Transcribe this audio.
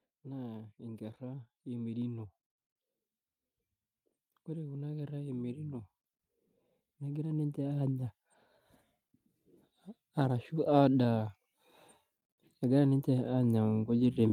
na nkera e merino ,ore kuna kera e merino negira ninche anya arashu adaa ,egira ninche anya nkujit tempeut